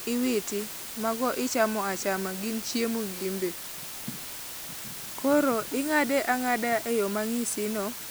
iwiti. Mago ichamo achama. Gin chiemo gin be. Koro ing'ade ang'ada e yo manyisi no,